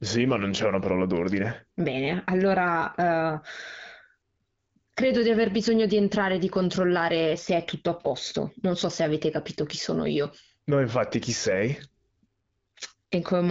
Sì, ma non c'è una parola d'ordine. Bene, allora. Uh, credo di aver bisogno di entrare e di controllare se è tutto a posto. Non so se avete capito chi sono io. No, infatti, chi sei? in quel